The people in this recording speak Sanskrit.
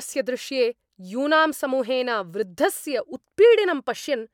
दृश्ये यूनां समूहेन वृद्धस्य उत्पीडनं पश्यन्